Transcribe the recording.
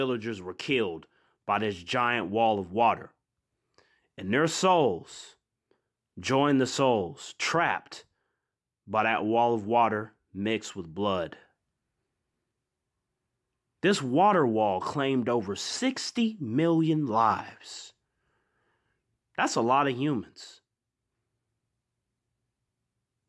villagers were killed by this giant wall of water. And their souls joined the souls trapped by that wall of water mixed with blood. This water wall claimed over 60 million lives. That's a lot of humans.